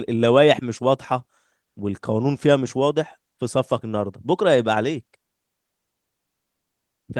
اللوائح مش واضحه والقانون فيها مش واضح في صفك النهارده بكره هيبقى عليك